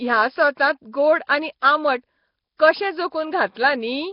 ह्या सॉसांत गोड आनी आंबट कशें जोखून घातलां न्ही.